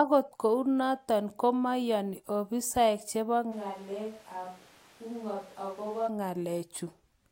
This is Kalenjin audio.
Angot kunotok komeyani ofisaek chepo Ngaleek ap ung'ot agopo ng'alechu